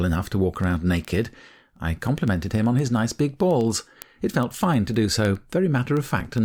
enough to walk around naked. I complimented him on his nice big balls. It felt fine to do so, very matter of fact